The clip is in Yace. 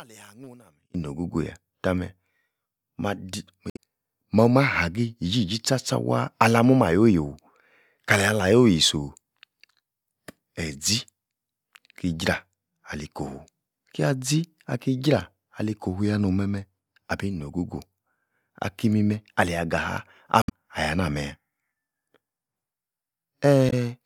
alia nunh nah meh ino-go-go yah, tah meh madi mi momah hagi iji-ji tcha-tcha waah alah-momah yoh-yoh, kala-la yo'h yiso'h ezi, ki-jra ali-kowu, kiazi, ika-jra ali-kofu yah no'm-meh-meh abi no-go-go aki imimeh alia-gaha-ah-meh ah-yah-nah-meh-yah eeeeeh